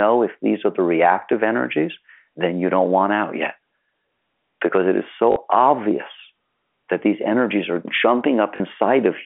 know if these are the reactive energies? Then you don't want out yet. Because it is so obvious that these energies are jumping up inside of